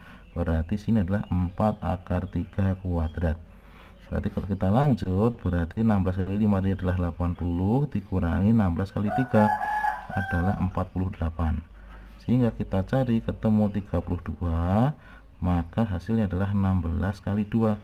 berarti sini adalah 4 akar 3 kuadrat berarti kalau kita lanjut berarti 16 kali 5 adalah 80 dikurangi 16 kali 3 adalah 48 sehingga kita cari ketemu 32 maka hasilnya adalah 16 kali 2